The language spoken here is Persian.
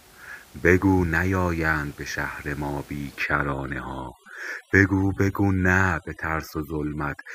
بگو نیایند به شهر ما بی کرانه ها بگو بگو نه به ترس و ظلمت